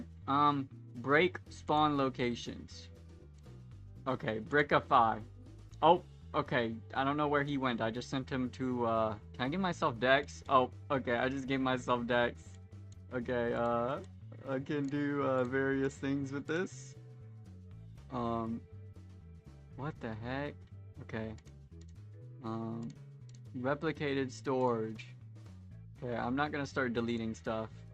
Um, break spawn locations. Okay, brickify. Oh, okay. I don't know where he went. I just sent him to, uh, can I give myself dex? Oh, okay, I just gave myself dex. Okay, uh, I can do, uh, various things with this. Um, what the heck? Okay. Um, replicated storage. Okay, I'm not gonna start deleting stuff.